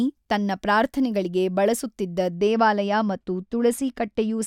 ತನ್ನ ಪ್ರಾರ್ಥನೆಗಳಿಗೆ ಬಳಸುತ್ತಿದ್ದ ದೇವಾಲಯ ಮತ್ತು ತುಳಸಿ ಕಟ್ಟೆಯೂ